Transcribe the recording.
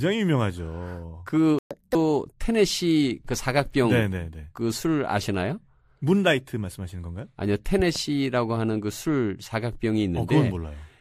유명하죠. 그 또 테네시 그 사각병 네, 네, 네. 그술 아시나요? 문라이트 말씀하시는 건가요? 아니요 테네시라고 하는 그 술 사각병이 어, 있는데 어, 그건 몰라요.